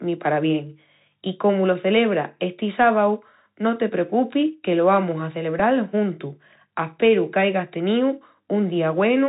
mi parabién. I comu lo celebras esti sábau no te precupis que lo amus a celebral juntus. Asperu qu'aigas teníu un día güenu